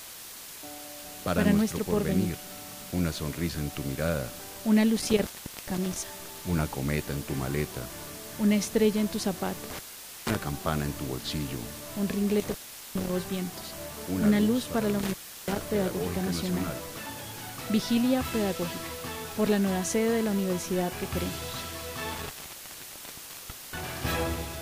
para, nuestro, porvenir, una sonrisa en tu mirada, una camisa, una cometa en tu maleta, una estrella en tu zapato, campana en tu bolsillo, un ringlete nuevos vientos, una, luz, para la Pedagógica, Nacional. Nacional. Vigilia Pedagógica, por la nueva sede de la universidad que queremos.